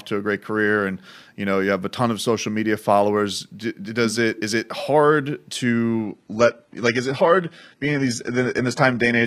to a great career and you know you have a ton of social media followers D- does it is it hard to let like is it hard being in these in this time day and age